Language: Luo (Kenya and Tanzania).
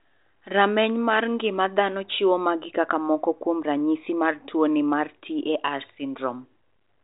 Rameny mar ng'ima dhano chiwo magi kaka moko kuom ranyisi mar tuo ni marTAR syndrome.